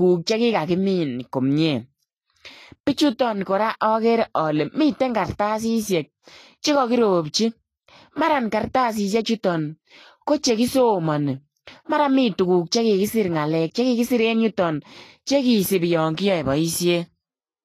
tuguuk che ki ka kimiin komyei bichutoon kora agere ale miten kartasisiek chekakiropjii mara kartasisiek chutoon ko chekisomani mara komii tuguuk che kikisir ngalek che kikisir en yutoon che kisubii yaan kiyae boisiet.